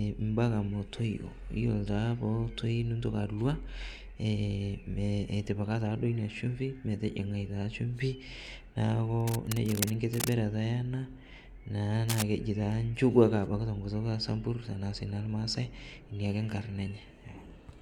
mpakaa meetoiyo. Iyeloo taa poo otoii nitooki aluaa ee itipikaa taa doo enia shuumfi metijing'ai taa shumfii. Naaku nejaa eikooni nkitibirata ana naa kejii nchuuju ake abaki te nkutuuk e sambuur tana sii ne maasai nia ake nkaarina enyee.